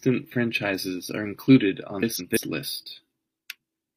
extant franchises are included on this list.